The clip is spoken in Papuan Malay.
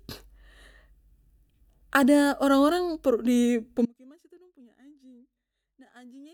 ada orang orang di